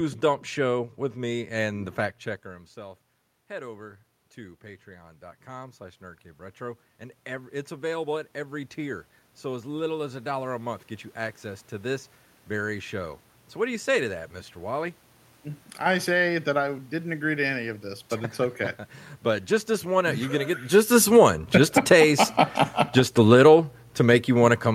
dump show with me and the fact checker himself, head over to patreon.com slash nerdcaveretro and every, it's available at every tier so as little as a dollar a month get you access to this very show so what do you say to that mr wally i say that i didn't agree to any of this but it's okay but just this one uh, you're gonna get just this one just a taste just a little to make you want to come back